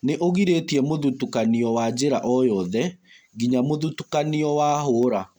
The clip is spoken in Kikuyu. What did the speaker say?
nĩ ũgirĩtie mũthitukanio wa njĩra o yothe nginya mũthitukanio wa hũra.